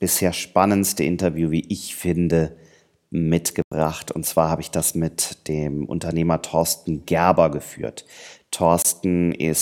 bisher spannendste Interview, wie ich finde, mitgebracht. Und zwar habe ich das mit dem Unternehmer Thorsten Gerber geführt. Thorsten ist